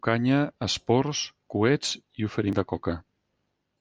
cucanya, esports, coets i oferiment de coca.